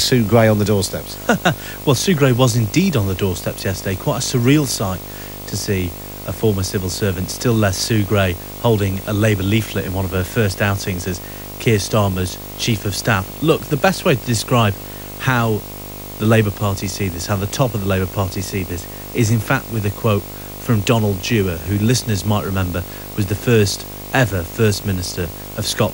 Sue Gray on the doorsteps? well, Sue Gray was indeed on the doorsteps yesterday. Quite a surreal sight to see a former civil servant, still less Sue Gray, holding a Labour leaflet in one of her first outings as Keir Starmer's chief of staff. Look, the best way to describe how the Labour Party see this, how the top of the Labour Party see this, is in fact with a quote from Donald Dewar, who listeners might remember was the first ever First Minister of Scotland,